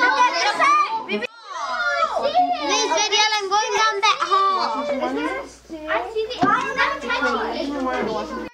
Look at this side. Miss Vidyal, I'm going down that hall. I see the arrow. I'm touching